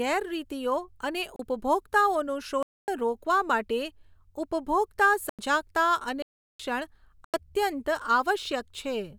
ગેરરીતિઓ અને ઉપભોકતાઓનું શોષણ રોકવા માટે ઉપભોકતા સજાગતા અને શિક્ષણ અત્યંત આવશ્યક છે.